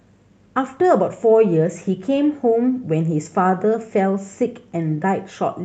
after about four years he came home when his father fell sick and died shortly